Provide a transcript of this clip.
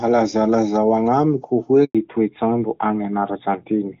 lazalazao agnamiko hoe gny toetsandro agny Arazantiny?